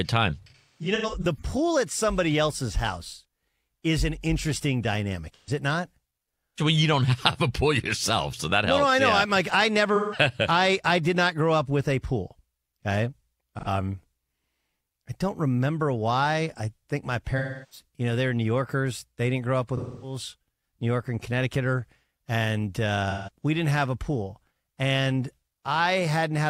time. You know, the pool at somebody else's house is an interesting dynamic, it not? well, you don't have a pool yourself, so that helps. No, no I know. Yeah. I'm like, I never, I, I did not grow up with a pool. Okay, um, I don't remember why. I think my parents, you know, they're New Yorkers. They didn't grow up with pools. New Yorker and Connecticuter and uh, we didn't have a pool. And I hadn't had